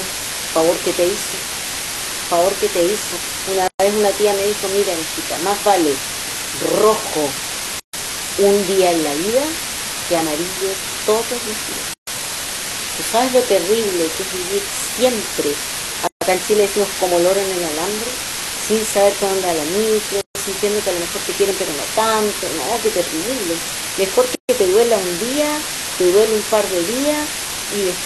favor que te hizo, favor que te hizo. Una vez una tía me dijo, mira, mijita, más vale rojo un día en la vida que amarillo todos los días. ¿Tú sabes lo terrible que es vivir siempre? Acá en Chile decimos como loro en el alambre, sin saber para dónde va la micro, sintiendo que a lo mejor te quieren, pero no tanto. No, qué terrible. Mejor que te duela un día, te duele un par de días y